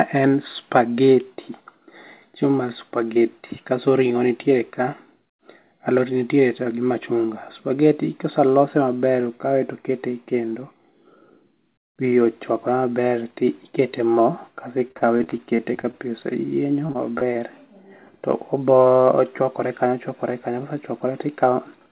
en spageti, chiemo mar spageti kato ring'o nitiere ka, alot nitiere ka gi machunga. Supageti ka oseloso maber, okawe to ikete ekendo pi ochuakore maber to ikete mo kaeto ikawe to ikete kapi oseyienyo maber. To ochuakore kanyo ochuakore kanyo kose chuakore to ikawo